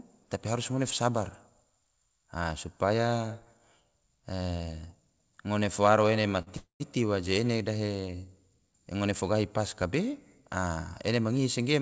tapi harus ngone fo sabar. supaya ngone fo waro ene ma titi, waje ene dahe. ngone fo gahi pas kabe a ene ma ngihi se ge,